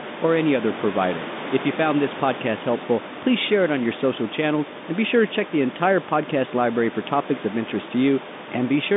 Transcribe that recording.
or any other provider. If you found this podcast helpful, please share it on your social channels and be sure to check the entire podcast library for topics of interest to you. And be sure